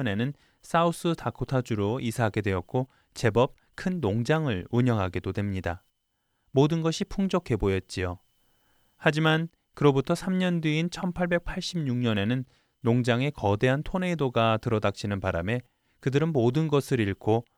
사우스 다코타주로 이사하게 되었고 제법 큰 농장을 운영하게도 됩니다. 모든 것이 풍족해 보였지요. 하지만 그로부터 3년 뒤인 1886년에는 농장에 거대한 토네이도가 들어닥치는 바람에 그들은 모든 것을 잃고